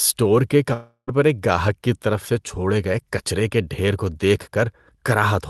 store کے پر ایک گاہک کی طرف سے چھوڑے گئے کچرے کے ڈھیر کو دیکھ کر کراہت